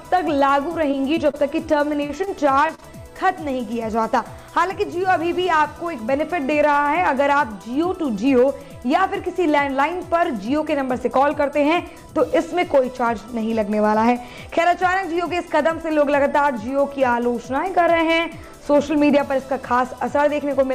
तक लागू रहेंगी जब तक कि टर्मिनेशन चार्ज खत्म नहीं किया जाता हालांकि जियो अभी भी आपको एक बेनिफिट दे रहा है अगर आप जियो टू जियो या फिर किसी लैंडलाइन पर जियो के नंबर से कॉल करते हैं तो इसमें कोई चार्ज नहीं लगने वाला है खैर अचानक जियो के इस कदम से लोग लगातार जियो की आलोचनाएं कर रहे हैं सोशल मीडिया पर इसका खास असर देखने को मिला